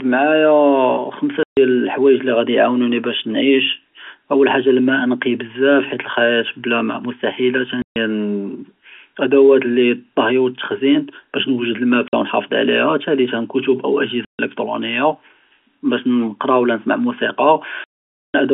מעאיא ח׳מסה דיאל אלחואיג׳ לי ראדי יעאונוני באש נעיש, אול חאג׳ה אלמא נקי בזאף חית אלחיאת בלא מא מסתחילה, תאניא אלאדואת לטהי ואלתח׳זין באש נוג׳ד אלמאכלא ונחאפד עליהא, תאלתא כתוב אאו אג׳הזה אלאכתרוניה באש נקרא ולא נסמע מוסיקא,